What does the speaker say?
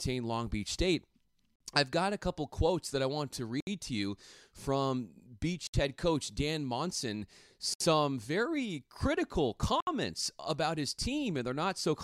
Long Beach State. I've got a couple quotes that I want to read to you from Beach head coach Dan Monson some very critical comments about his team, and they're not so